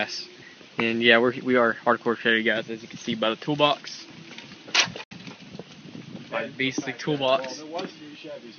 grass. And yeah, we're, we are hardcore shredder guys, as you can see by the toolbox. By the beastly toolbox.